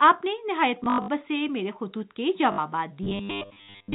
آپ نے نہایت محبت سے میرے خطوط کے جوابات دیے ہیں